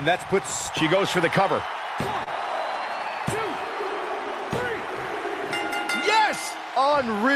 that's puts... She goes for the cover. Unreal